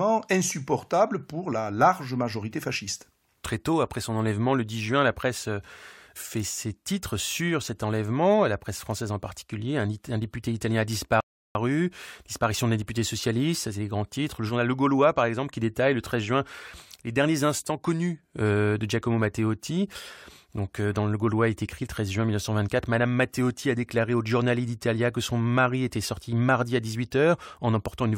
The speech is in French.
insupportable pour la large majorité fasciste. Très tôt, après son enlèvement, le 10 juin, la presse euh, fait ses titres sur cet enlèvement, la presse française en particulier. Un, député italien a disparu, disparition des députés socialistes, c'est les grands titres. Le journal Le Gaulois, par exemple, qui détaille le 13 juin les derniers instants connus de Giacomo Matteotti. Donc, euh, dans le Gaulois est écrit le 13 juin 1924, Madame Matteotti a déclaré au Journal d'Italia que son mari était sorti mardi à 18h en emportant une